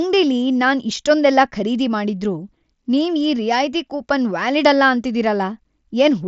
ಅಂಗ್ಡಿಲಿ ನಾನ್ ಇಷ್ಟೊಂದೆಲ್ಲ ಖರೀದಿ ಮಾಡಿದ್ರೂ ನೀವ್ ಈ ರಿಯಾಯ್ತಿ ಕೂಪನ್‌ ವ್ಯಾಲಿಡ್‌ ಅಲ್ಲ ಅಂತಿದೀರಲ! ಏನ್‌